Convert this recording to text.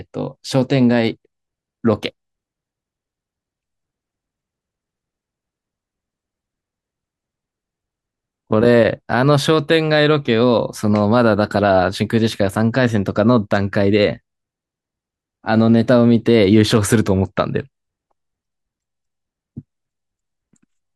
っと、商店街ロケ。これ、あの商店街ロケを、その、まだだから、真空ジェシカが3回戦とかの段階で、あのネタを見て優勝すると思ったんだよ。